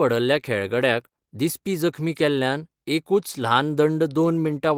पडल्ल्या खेळगड्याक दिसपी जखमी केल्ल्यान एकूच ल्हान दंड दोन मिनटां